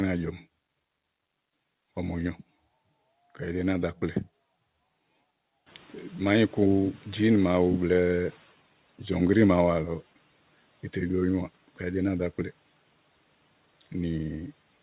na jɔ̀ɔmi o mo nyo kayi ìí do náa dò ákple, màa ányiku jìínì blɛ̀ɛ jɔ̀ŋgríì màawu àlɔ ì tè bì onyo à kayi ìí do náa dò àkple nì